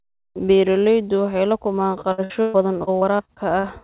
Beeraleydu waxay la kulmaan kharashyo badan oo waraabka ah.